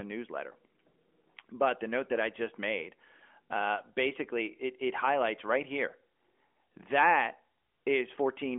the newsletter. But the note that I just made uh, basically it, it highlights right here. That is